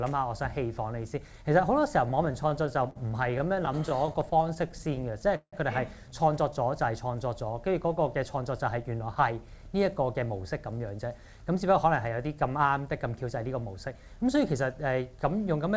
又諗下，我想戲仿你先。其實好多時候，網民創作就唔係咁樣諗咗個方式先嘅，即係佢哋係創作咗就係創作咗，跟住嗰個嘅創作就係原來係呢一個嘅模式咁樣啫。咁只不過可能係有啲咁啱的咁矯制呢個模式咁，所以其實誒咁用咁嘅